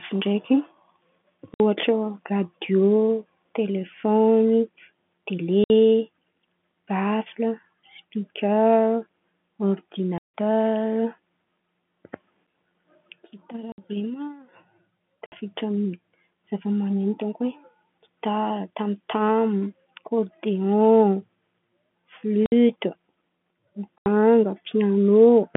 ndraiky, ôhatra: radiô, telefôny, tele, bafle, spikera, ôrdinatera gitara àby ren̈y ma tafiditry amy zava-maneno dônko e, gitara, tam-tam, akôrdeô, fliote, lokanga.